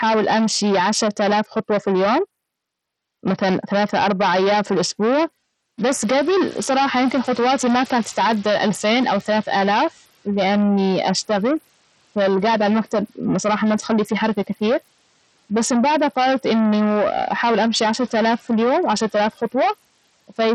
أحاول أمشي عشرة آلاف خطوة في اليوم. مثلا، ثلاث لأربع أيام في الأسبوع، بس جبل صراحة يمكن خطواتي ما كانت تتعدى الآلفين أو ثلاثة آلاف لأني أشتغل، فالجعدة على المكتب، بصراحة ما تخلي فيه حركة كثير، بس من بعدها قررت إنه أحاول أمشي عشرة آلاف في اليوم عشرة آلاف خطوة